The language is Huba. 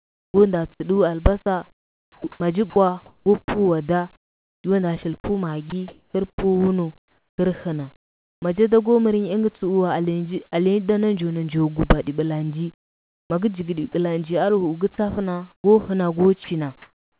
go nda tsɚɗu albasa ma ji bwa go pu uada njonda shil pu magi, kɚr pu wunu, kɚr hɚnda. maja da go mɚrnyi ɚngɚ tsuu wa alenji, alenyi da nda njo na njo gubatɚ bɚlanji magɚ jigɚɗi bɚlanji adɚ huu, ko tsafɚa, go hɚnda, go china.